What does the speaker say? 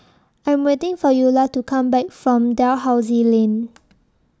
I Am waiting For Eulah to Come Back from Dalhousie Lane